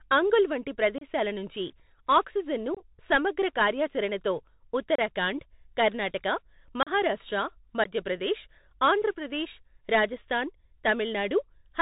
అంగుల్ వంటి ప్రదేశాల నుంచి ఆక్సిజన్ ను సమగ్ర కార్యాచణతో ఉత్తరాఖండ్, కర్ణాటక, మహారాష్ట్ర, మధ్యప్రదేశ్, ఆంధ్రప్రదేశ్, రాజస్థాన్, తమిళనాడు,